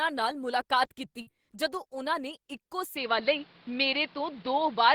ਨਾਲ ਮੁਲਾਕਾਤ ਕੀਤੀ ਜਦੋਂ ਉਨ੍ਹਾਂ ਨੇ ਇੱਕੋ ਸੇਵਾ ਲਈ ਮੇਰੇ ਤੋਂ ਦੋ ਵਾਰ ਪੈਸੇ